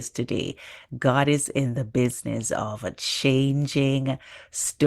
today, God is in the business of changing